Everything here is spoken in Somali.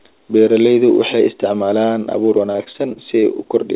Beeraleydu waxay isticmaalaan abuur wanaagsan si ay u kordhiyaan